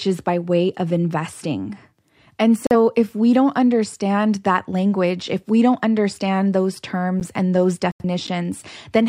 is by way of investing. And so, if we don't understand that language, if we don't understand those terms and those definitions, then